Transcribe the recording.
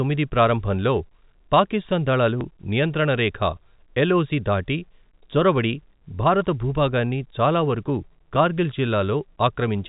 తొమ్మిది ప్రారంభంలో, పాకిస్తాన్ దళాలు నియంత్రణ రేఖ, ఎల్ఒసి దాటి చొరబడి భారత భూభాగాన్నిచాలావరకు కార్గిల్ జిల్లాలో ఆక్రమించాయి.